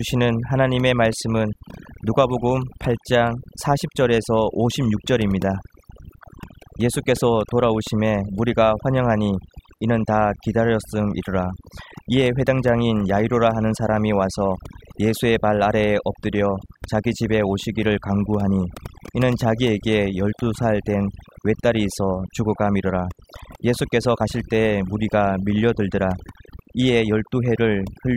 주시는 하나님의 말씀은 누가복음 8장 40절에서 56절입니다. 예수께서 돌아오심에 무리가 환영하니 이는 다 기다렸음이라 르 이에 회당장인 야이로라 하는 사람이 와서 예수의 발 아래에 엎드려 자기 집에 오시기를 간구하니 이는 자기에게 열두 살 된 외딸이 있어 죽어감이르라 예수께서 가실 때 무리가 밀려들더라 이에 열두 해를